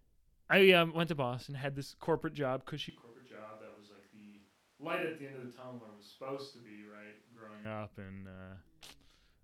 I um, went to Boston, had this corporate job, cushy corporate job that was like the light at the end of the tunnel or was supposed to be, right, growing up. And, uh,